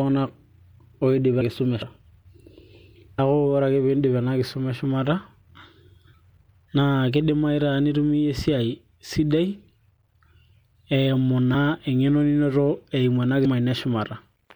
noltung'anak oidipa kisuma, niaku ore ake piindip ena kisuma eshumata naa kidimayu taata nitum iyie esiai sidai eimu naa eng'eno ninoto eimu ena kisuma ino eshumata.